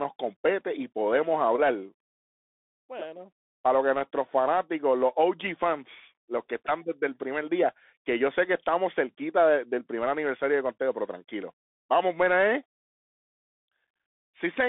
nos compete y podemos hablar. Bueno. Para lo que nuestros fanáticos, los OG fans, los que están desde el primer día, que yo sé que estamos cerquita del primer aniversario de Conteo, pero tranquilo. Vamos, mira, ¿eh? Sí,